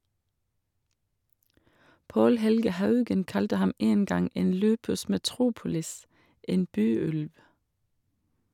Andrij Sjevtsjenko avslutter landslagskarrieren på hjemmebane - med EM.